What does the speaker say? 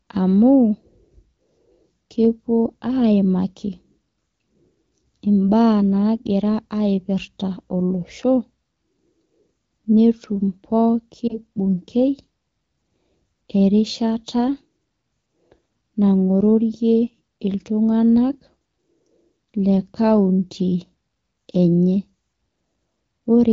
amuu, kepuo aimaki imbaa nagira aipirta olosho, netum pooki bunkei, erishata nang'ororie iltung'anak, le county enye. Ore